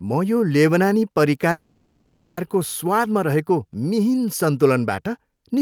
म यो लेबनानी परिकारको स्वादमा रहेको मिहिन सन्तुलनबाट